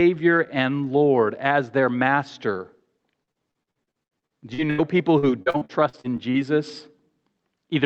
Savior and Lord, as their master. Do you know people who don't trust in Jesus, either